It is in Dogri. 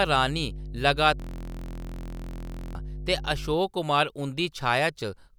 रानी लगातार ते अशोक कुमार उंʼदी छाया च